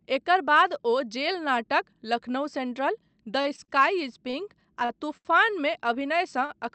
एकर बाद ओ जेल नाटक 'Lucknow central', 'the sky is pink' आ 'तूफान' मे अभिनयसँ